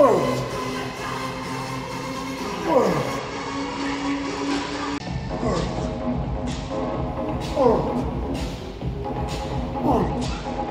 Whoa.